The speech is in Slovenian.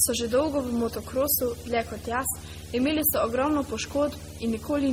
so že dolgo v motokrosu, dlje kot jaz, imeli so ogromno poškodb in nikoli